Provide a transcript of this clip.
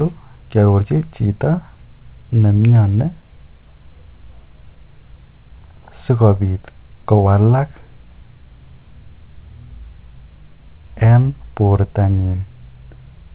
kearorchi chito neimioni sikobit kowalak en bortonyin